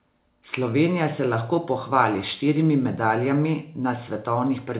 Slovenija se lahko pohvali s štirimi medaljami na svetovnih